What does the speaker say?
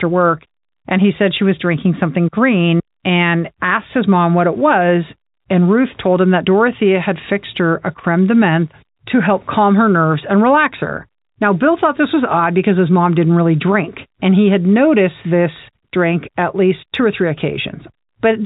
work. And he said she was drinking something green and asked his mom what it was and Ruth told him that Dorothea had fixed her a creme de menthe to help calm her nerves and relax her. Now, Bill thought this was odd because his mom didn't really drink, and he had noticed this drink at least two or three occasions. But